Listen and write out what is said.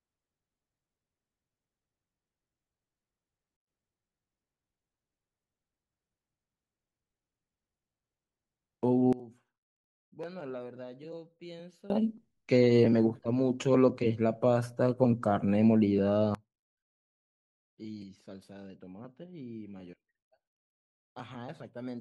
Uf, Bueno, la verdad yo pienso que me gusta mucho lo que es la pasta con carne molida y salsa de tomate y mayo. Ajá, exactamente,